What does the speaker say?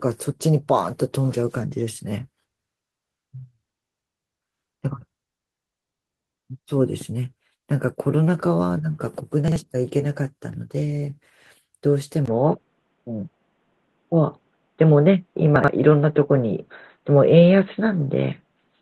かそっちにバーンと飛んじゃう感じですね。だからそうですね。なんかコロナ禍はなんか国内しか行けなかったので、どうしても、うん、まあでもね、今いろんなとこに、でも円安なんで、うん、